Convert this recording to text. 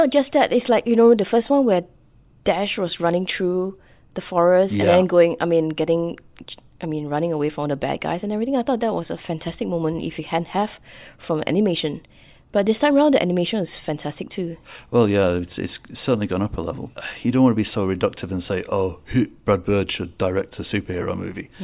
not just that. It's like you know the first one where Dash was running through the forest yeah. and then going. I mean, getting. I mean, running away from the bad guys and everything. I thought that was a fantastic moment if you can have from animation. But this time around, the animation is fantastic too. Well, yeah, it's, it's, certainly gone up a level. You don't want to be so reductive and say, oh, Brad Bird should direct a superhero movie.